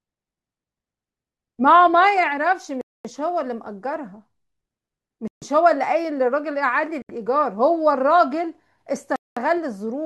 ما هو ما يعرفش مش هو اللي مأجرها مش هو اللي قايل للراجل اعلي الايجار هو الراجل استغل الظروف